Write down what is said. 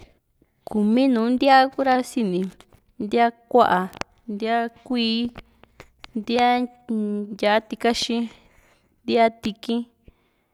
kumi nùù ntíaa kura sini yu ntíaa kuá ntíaa kuíí, ntíaa n yá´a tikaxi ntíaa tiki´n